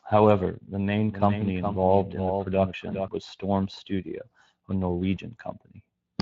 However, the main company involved in the production was Storm Studio, a Norwegian company.